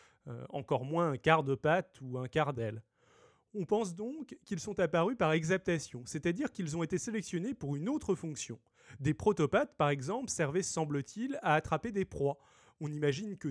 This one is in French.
Euh, encore moins un quart de pâte ou un quart d'aile. On pense donc qu'ils sont apparus par exaptation, c'est-à-dire qu'ils ont été sélectionnés pour une autre fonction. Des protopathes par exemple, servaient, semble-t-il, à attraper des proies. On imagine que